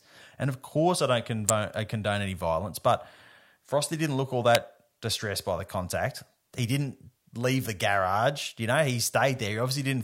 And of course, I don't condone, I uh, condone any violence, but Frosty didn't look all that distressed by the contact. He didn't leave the garage. You know, he stayed there. He obviously didn't